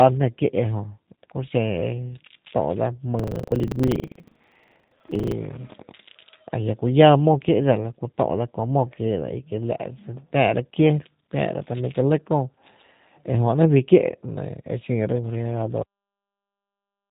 dsaana jná kié’ ejö la ku xen e töo’ dsa jmyy e ku li güii’ i ajia’ku lláá mó kiee’ dsa e Tó’ mó kiee’ dsa kiela’ xi re tää’ra kié, ta jmí’ kié’ lɇ köö e jö ‘nɇɇ’ fí kié’ e xin refrigerador dsaana